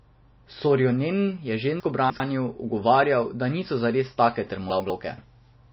Sorjonen je ženske branil, ugovarjal, da niso zares take trmoglavke.